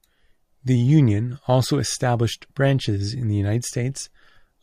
The union also established branches in the United States,